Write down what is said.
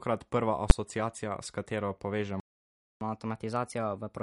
prva asociacija, s katero povežemo avtomatizacijo v